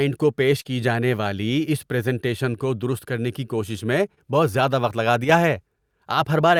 کو پیش کی جانے والی اس پریزنٹیشن کو درست کرنے کی کوشش میں بہت زیادہ وقت لگا دیا ہے۔ آپ ہر بار